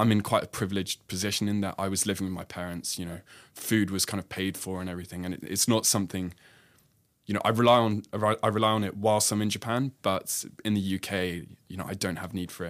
I'm in quite a privileged position in that I was living with my parents. You know, food was kind of paid for and everything, and it, it's not something. You know, I rely on I rely on it whilst I'm in Japan, but in the UK, you know, I don't have need for